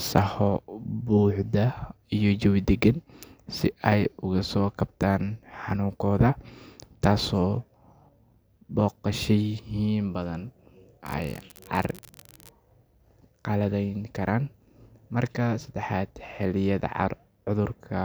nasasho iyo jawi deggan si ay ugu soo kabsadaan xanuunkooda, taas oo booqashooyin badan ay carqaladeyn karaan. Marka saddexaad, xilliyada cudurrada